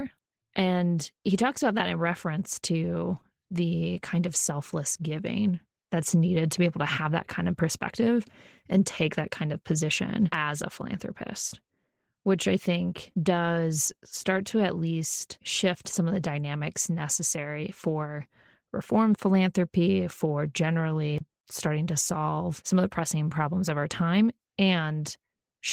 And he talks about that in reference to the kind of selfless giving that's needed to be able to have that kind of perspective and take that kind of position as a philanthropist, which I think does start to at least shift some of the dynamics necessary for reform philanthropy, for generally starting to solve some of the pressing problems of our time and